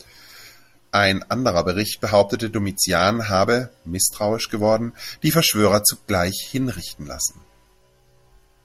Ein anderer Bericht behauptet, Domitian habe, misstrauisch geworden, die Verschwörer zugleich hinrichten lassen wollen.